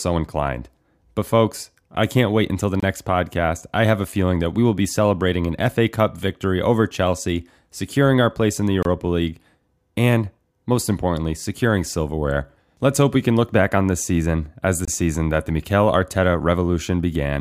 so inclined. But, folks, I can't wait until the next podcast. I have a feeling that we will be celebrating an FA Cup victory over Chelsea, securing our place in the Europa League, and most importantly, securing silverware. Let's hope we can look back on this season as the season that the Mikel Arteta revolution began.